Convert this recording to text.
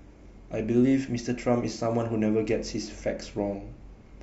I believe Mister Trump is someone who never gets his facts wrong